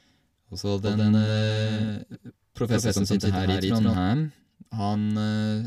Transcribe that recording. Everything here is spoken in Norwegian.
Og så den professor som sitter her i Trondheim, han